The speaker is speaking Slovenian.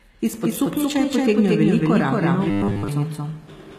Izpod suknjiča je potegnil veliko rabljeno ovojnico.